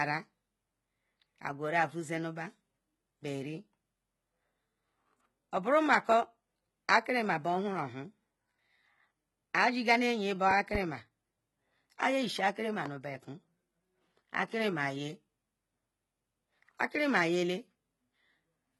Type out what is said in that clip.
aral agural vozenuba beri oboro mako akinima bu honohn ajigal nu iyin baakimima iyigal akinima nu bakun akinima ye akinima yela